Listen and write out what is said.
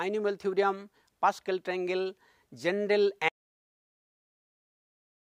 binomial theorem, Pascal triangle, general